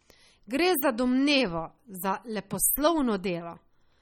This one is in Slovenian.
Gre za domnevo, za leposlovno delo.